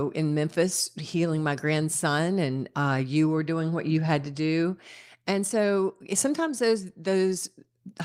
in Memphis healing my grandson, and uh, you were doing what you had to do, and so sometimes those those